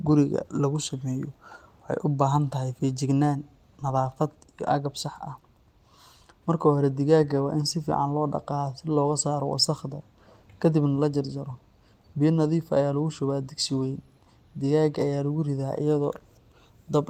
guriga lagu sameeyo waxa ay u baahan tahay feejignaan, nadaafad iyo agab sax ah. Marka hore digaagga waa in si fiican loo dhaqaa si looga saaro wasakhda, kadibna la jarjaro. Biyo nadiif ah ayaa lagu shubaa digsi wayn, digaagga ayaa lagu riddaa iyadoo dab